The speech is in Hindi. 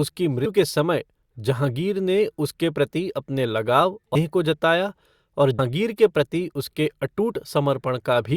उसकी मृत्यु के समय, जहाँगीर ने उसके प्रति अपने लगाव स्नेह को जताया और जहाँगीर के प्रति उसके अटूट समर्पण का भी